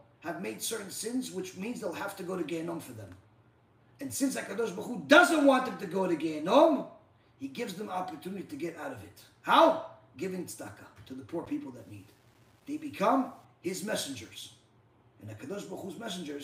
have made certain sins, which means they'll have to go to Gehenom for them. And since HaKadosh Baruch Hu doesn't want them to go to Gehenom, he gives them opportunity to get out of it. How? Giving tzedakah to the poor people that need. They become his messengers. And HaKadosh Baruch Hu's messengers